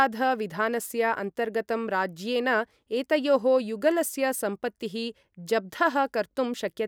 विधानस्य अन्तर्गतं राज्येन एतयोः युगलस्य सम्पत्तिः जब्धः कर्तुं शक्यते